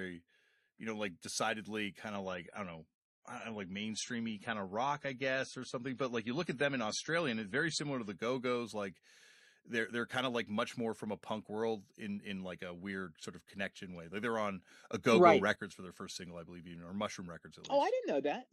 they, you know, like decidedly kind of like I don't know know, like mainstreamy kind of rock, I guess, or something. But like you look at them in Australia, and it's very similar to the Go Go's. Like they're they're kind of like much more from a punk world in in like a weird sort of connection way. Like they're on a Go Go right. Records for their first single, I believe, even or Mushroom Records. At least. Oh, I didn't know that.